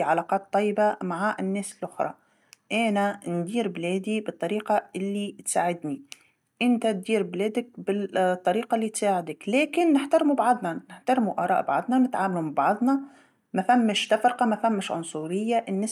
علاقات طيبه مع الناس اللخرا، انا ندير بلادي بالطريقه اللي تساعدني، أنت دير بلادك بال- الطريقه اللي تساعدك، لكن نحترمو بعضنا، نحترمو آراء بعضنا، نتعاملو مع بعضنا، ما ثمش تفرقه ماثمش عنصريه، الناس